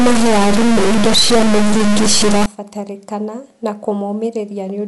kũmahe arimũ indo cia mũthingi cirabataranĩka na kũmomĩrĩria nĩ